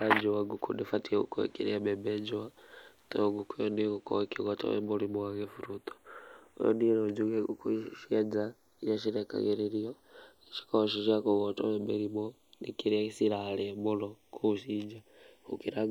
njũa ngũkũ ndĩbatiĩ gũkorwo ĩkĩrĩa mbembe njũa to ngũkũ ĩyo nĩ gũkorwo ĩkĩgwatwo nĩ mũrimũ wa gĩburuto. No niĩ no njuge ngũkũ icio cia nja iria cirekagĩrĩrio cikoragwo ciĩ ciakũgwatwo nĩ mĩrimũ nĩ kĩrĩa cirarĩa mũno kũu ci nja, gũkĩra